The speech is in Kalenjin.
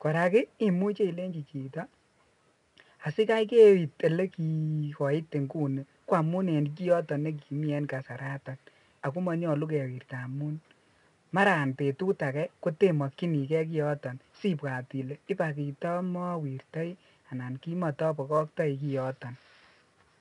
korak imuche ilenchi chito asikai keit elekikoit ing'uni ko amuun en koiton nekimii en kasaraton ak ko monyolu kewirto amun Maran betut akee kotemokyinike kioton sibwat ilee ibak kitomowirtoi anan kimotobokoktoi kioton.